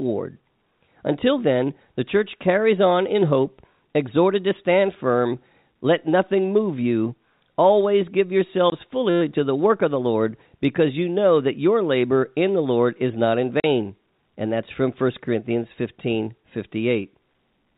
reward. Until then, the church carries on in hope, exhorted to stand firm, let nothing move you, Always give yourselves fully to the work of the Lord, because you know that your labor in the Lord is not in vain. And that's from 1 Corinthians 15 58.